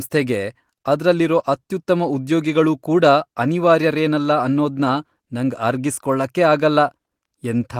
ಸಂಸ್ಥೆಗೆ ಅದ್ರಲ್ಲಿರೋ ಅತ್ಯುತ್ತಮ ಉದ್ಯೋಗಿಗಳೂ ಕೂಡ ಅನಿವಾರ್ಯರೇನಲ್ಲ ಅನ್ನೋದ್ನ ನಂಗ್ ಅರ್ಗಿಸ್ಕೊಳಕ್ಕೇ ಆಗಲ್ಲ. ಎಂಥ